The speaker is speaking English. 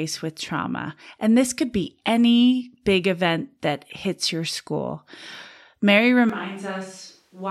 faced with trauma. And this could be any big event that hits your school. Mary reminds us why